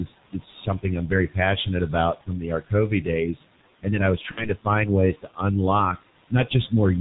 It's, it's something I'm very passionate about from the Arkovi days, and that I was trying to find ways to unlock not just more